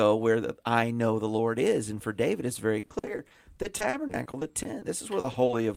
go where the, I know the Lord is. And for David, it's very clear the tabernacle, the tent. This is where the Holy of